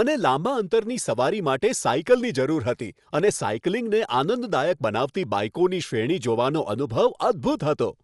લાંબા અંતરની સવારી માટે સાઇકલની જરૂર હતી અને સાઇકલિંગને આનંદદાયક બનાવતી બાઇકોની શ્રેણી જોવાનો અનુભવ અદ્ભૂત હતો.